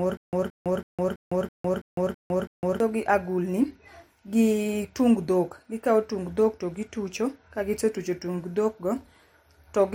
gi agulni gi tung dhok. Gikawo tung dhok togitucho. Kaisetucho tung dhokgo to